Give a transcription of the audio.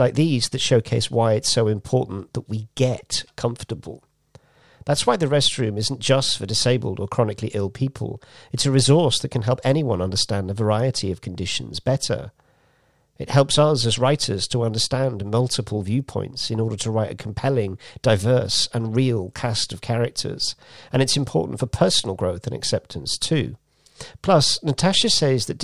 like these that showcase why it's so important that we get comfortable. That's why the restroom isn't just for disabled or chronically ill people. It's a resource that can help anyone understand a variety of conditions better. It helps us as writers to understand multiple viewpoints in order to write a compelling, diverse, and real cast of characters. And it's important for personal growth and acceptance, too. Plus, Natasha says that